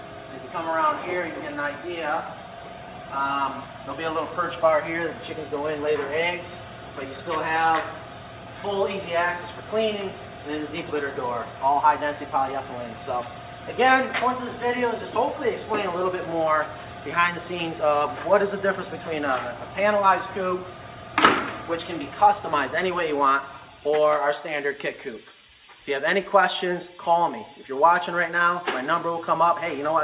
If you come around here, you can get an idea um, there'll be a little perch bar here that the chickens go in and lay their eggs, but you still have full easy access for cleaning, and then the deep litter door, all high density polyethylene. So again, the point of this video is just hopefully explain a little bit more behind the scenes of what is the difference between a, a panelized coop, which can be customized any way you want, or our standard kit coop. If you have any questions, call me. If you're watching right now, my number will come up. Hey, you know what?